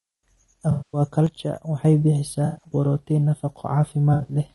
Aquaculture waxay bixisaa borotiin nafaqo caafimaad leh.